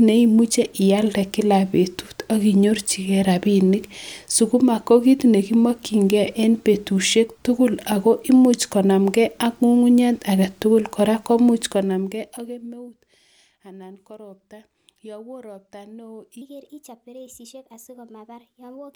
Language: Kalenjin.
neimuche ialde kila betut ak inyorjigee rabinik sukuma kokit nekimokyin kee en betushek tugul ago imuch konamkee ak ngungunyek agetugul kora komuch konamkee ak kemeut anan korobta yon oo iger ile kechob bereisit sikomabar yoon woo